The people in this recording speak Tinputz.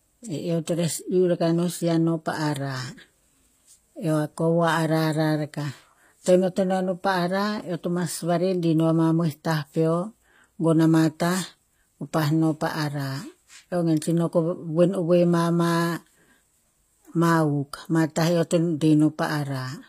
Eo to res iuh rakah nosi a no pa arah, eo kovo ar- arah rakah. Tem eo to no non pa arah, eo to ma va redi no a mamoi tah peo, gon ama tah keo pa no pa arah. Eo gen to no ko woen ovoe ma ama, ma huk tah eo to deh no pa arah.